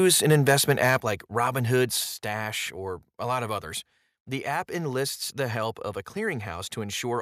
an investment app like Robinhood, Stash, or a lot of others, the app enlists the help of a clearinghouse to ensure